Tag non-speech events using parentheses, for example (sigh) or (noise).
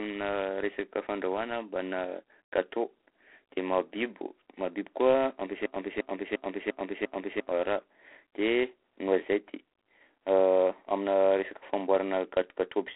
aminà resaka fandrahoàna mbanà gâteau; de mahabibo, mahabibo koa ampiasain'olona araha, de noisette. (hesitation) Aminà resaka famboarana gat-gateau aby si